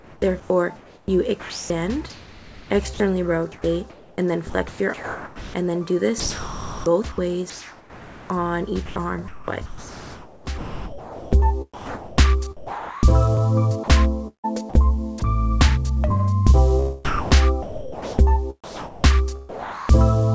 Therefore, you extend, externally rotate, and then flex your arm. And then do this both ways on each arm twice.